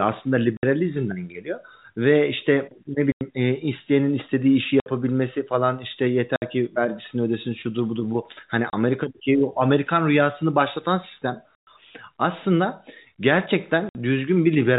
aslında liberalizmden geliyor ve işte ne bileyim e, isteyenin istediği işi yapabilmesi falan işte yeter ki vergisini ödesin şudur budur bu hani Amerika'daki o Amerikan rüyasını başlatan sistem aslında gerçekten düzgün bir liberal